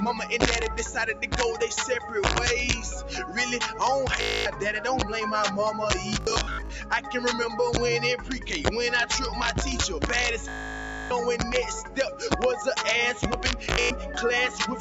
Mama and daddy decided to go their separate ways. Really, I don't hate daddy, don't blame my mama either. I can remember when in pre-K, when I tripped my teacher, bad as Knowing next step was a ass whipping in class, whipping,